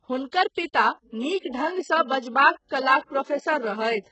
हुनकर पिता नीक ढङ्गसँ बजबाक कलाक प्रोफेसर रहथि।